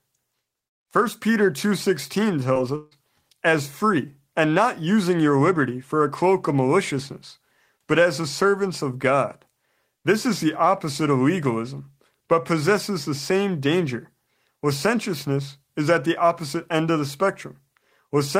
1 Peter 2:16 tells as free, and not using your liberty for a cloak of maliciousness, but as the servants of God. This is the opposite of legalism, but possesses the same danger. Licentiousness is at the opposite end of the spectrum.